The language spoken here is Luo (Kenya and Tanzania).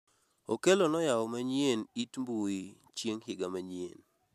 okello noyawo manyien it mbui chieng' higa manyien